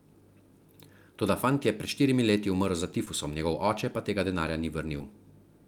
Toda fant je pred štirimi leti umrl za tifusom, njegov oče pa tega denarja ni vrnil.